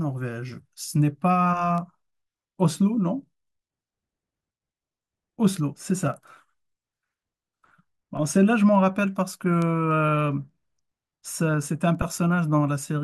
Norvège, ce n'est pas Oslo, non? Oslo, c'est ça. Bon, celle-là, je m'en rappelle parce que euh, ça- c'était un personnage dans la série